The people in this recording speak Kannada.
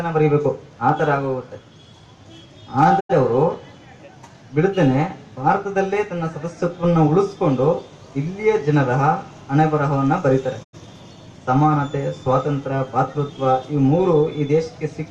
ಬರೀಬೇಕು ಆ ಥರ ಆಗೋಗುತ್ತೆ ಆದರೆ ಅವರು ಬಿಡುತ್ತೇನೆ ಭಾರತದಲ್ಲೇ ತನ್ನ ಸದಸ್ಯತ್ವವನ್ನು ಉಳಿಸ್ಕೊಂಡು ಇಲ್ಲಿಯ ಜನರ ಹಣೆ ಬರಹವನ್ನು ಬರೀತಾರೆ ಸಮಾನತೆ ಸ್ವಾತಂತ್ರ್ಯ ಭಾತೃತ್ವ ಈ ಮೂರು ಈ ದೇಶಕ್ಕೆ ಸಿಕ್ತು